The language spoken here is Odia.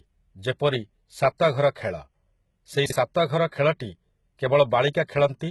ଯେପରି, ସାତଘର ଖେଳ । ସେଇ ସାତଘର ଖେଳଟି କେବଳ ବାଳିକା ଖେଳନ୍ତି